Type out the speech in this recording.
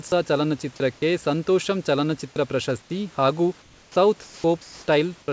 ಜಲ್ಸ ಚಲನಚಿತ್ರಕ್ಕೆ ಸಂತೊಷಂ ಚಲನಚಿತ್ರ ಪ್ರಶಸ್ತಿ ಹಾಗೂ ಸೌಥ್ ಸ್ಕೊಪ್ ಸ್ಟೈಲ್